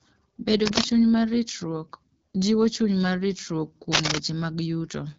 Bedo gi chuny mar ritruok: Jiwo chuny mar ritruok kuom weche mag yuto.